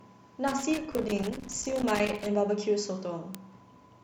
Nasi Kuning Siew Mai and Barbecue Sotong